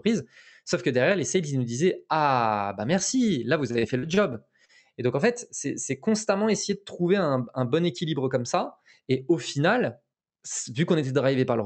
entreprise. Sauf que derrière, les sales, ils nous disaient Ah, bah merci, là, vous avez fait le job. Et donc, en fait, c'est constamment essayer de trouver un, bon équilibre comme ça. Et au final, vu qu'on était drivé par le